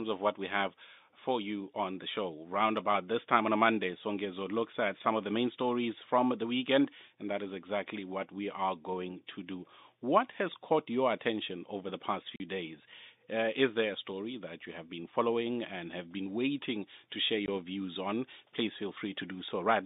of what we have for you on the show. Round about this time on a Monday, Songezo looks at some of the main stories from the weekend, and that is exactly what we are going to do. What has caught your attention over the past few days? Uh, is there a story that you have been following and have been waiting to share your views on? Please feel free to do so right